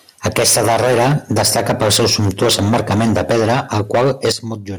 Aquesta darrera destaca pel seu sumptuós emmarcament de pedra, el qual és